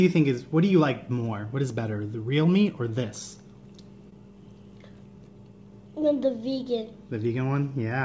you think is what do you like more? What is better, the real meat or this? the vegan. The vegan one? Yeah.